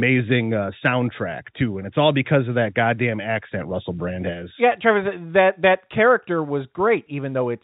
amazing uh, soundtrack too. And it's all because of that goddamn accent Russell Brand has. Yeah, Travis, that that character was great, even though it's